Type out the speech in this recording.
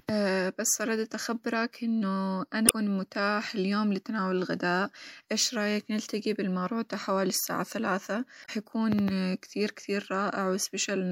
بس أردت أخبرك إنه أنا أكون متاح اليوم لتناول الغداء، إ يش رأيك نلتقي بالماروتة حوالي الساعة ثلاثة؟ راح يكون كثير كثير رائع، واسبيشال،